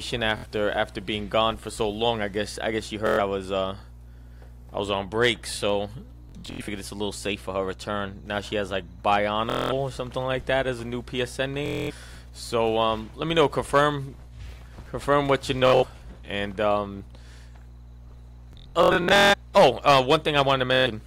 after after being gone for so long. I guess I guess she heard I was uh I was on break, so she figured it's a little safe for her return. Now she has like Bionicle or something like that as a new PSN name. So um, let me know, confirm, confirm what you know, and um, other than that, oh, uh, one thing I wanted to mention.